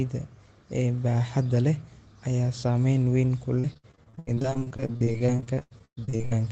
ee baaxadda leh ayaa saamayn wayn ku leh nidaamka deegaanka deegaanka.